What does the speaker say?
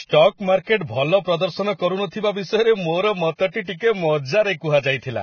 Stock market ଭଲ ପ୍ରଦର୍ଶନ କରୁନଥିବା ବିଷୟରେ ମୋର ମତଟି ଟିକେ ମଜାରେ କୁହାଯାଇଥିଲା।